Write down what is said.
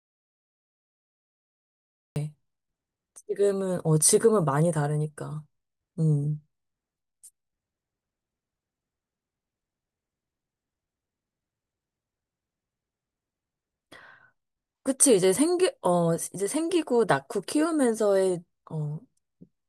해. 지금은, 어, 지금은 많이 다르니까. 음. 그치, 이제 생기, 어, 이제 생기고 낳고 키우면서의, 어,